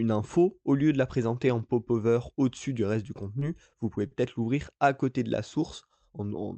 info, au lieu de la présenter en popover au-dessus du reste du contenu, vous pouvez peut-être l'ouvrir à côté de la source en,